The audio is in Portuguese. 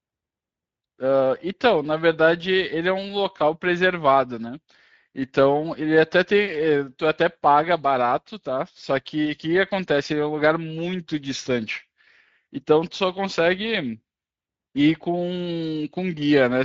Ah, então, na verdade, ele é um local preservado, né? Então, ele até tem, eh, tu até paga barato, tá? Só que o que acontece? Ele é um lugar muito distante. Então, tu só consegue ir com, com guia, né?